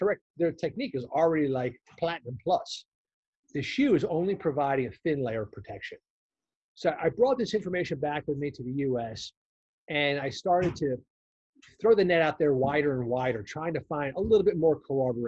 ter- their technique is already like platinum plus. The shoe is only providing a thin layer of protection. So I brought this information back with me to the US and I started to throw the net out there wider and wider, trying to find a little bit more corroboration.